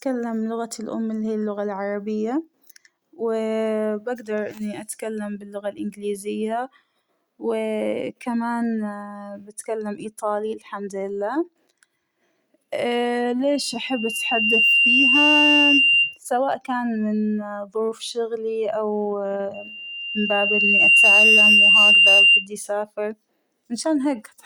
أتكلم لغتى الأم اللى هى اللغة العربية ، وااا- بقدر إنى أتكلم باللغة الإنجليزية ، وااا- كمان اا- بتكلم إيطالى الحمد لله ، ااا- ليش أحب أتحدث فيها سواء كان من ظروف شغلى أو ااا- من باب إنى أتعلم وهكذا بدى أسافر منشان هيك